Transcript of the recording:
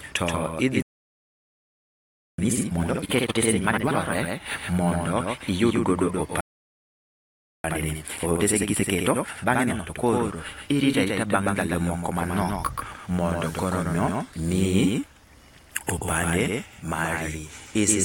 to idhi nyisi mondo iket oteseni mane dwarore mondo iyud godo opandeni. Otesegi kiseketo bang'eno to koro irita arita bang' ndalo moko manok mondo korono miyi opande mari.